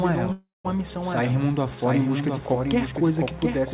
ordenou uma missão a ela: sair mundo afora em busca de qualquer coisa que pudesse